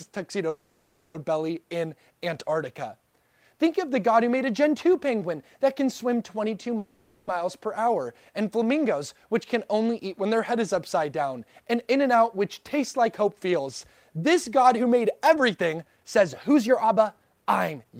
tuxedoed belly in Antarctica. Think of the God who made a Gentoo penguin that can swim 22 miles per hour, and flamingos, which can only eat when their head is upside down, and In N Out, which tastes like hope feels. This God who made everything says, Who's your Abba? I'm